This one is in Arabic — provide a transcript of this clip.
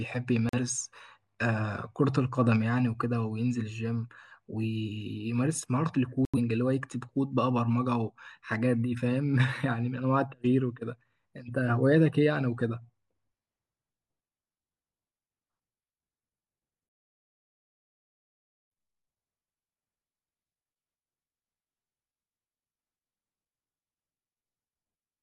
بيحب يمارس آه كرة القدم يعني وكده وينزل الجيم ويمارس مهارة الكودينج اللي هو يكتب كود بقى برمجة وحاجات دي فاهم يعني من أنواع التغيير وكده أنت هواياتك إيه يعني وكده